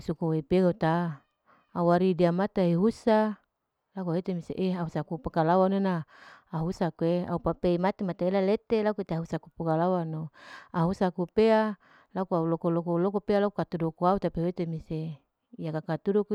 supu pikuta, awari deamata yehusa laku au hete mese eh hausa pukalawanana, auhusa kue papemati mate ela letelaku tahusa pukalawanu, ahusa aku pea laku au loko loko loko pea laku ater dukuwau ehete mese, iya kaka tudu kui